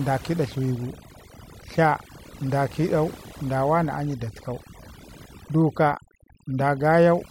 da kiɗa tləwi gu, tla da kiɗau da wanya anyi da təkau, duka da yayau